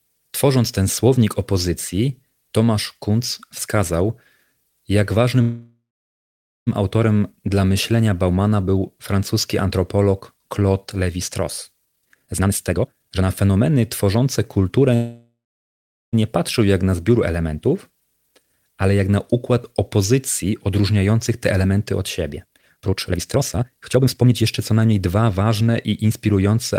Tworząc ten słownik opozycji, Tomasz Kunc wskazał, jak ważnym autorem dla myślenia Baumana był francuski antropolog Claude Lévi-Strauss. Znany z tego, że na fenomeny tworzące kulturę nie patrzył jak na zbiór elementów, ale jak na układ opozycji odróżniających te elementy od siebie. Prócz Levi-Straussa. Chciałbym wspomnieć jeszcze co najmniej dwa ważne i inspirujące